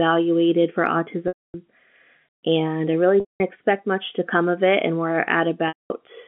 evaluated for autism and I really expect much to come of it. And we're at about